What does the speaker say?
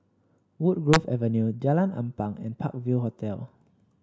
Woodgrove Avenue Jalan Ampang and Park View Hotel